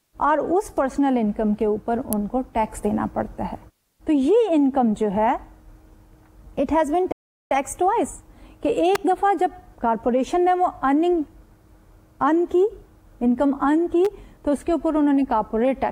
और उस personal income के ऊपर उनको टैक्स देना पड़ता है तो ये इनकम जो है it has been tax twice कि एक दफ़ा जब कारपोरेशन ने वो अर्निंग अर्न की इनकम अर्न की तो उसके ऊपर उन्होंने कारपोरेट